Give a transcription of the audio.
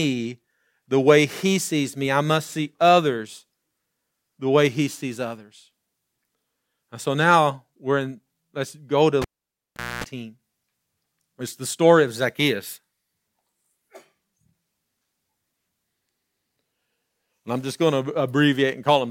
me the way he sees me. I must see others the way he sees others. And so now we're in, let's go to 19. It's the story of Zacchaeus. And I'm just going to abbreviate and call him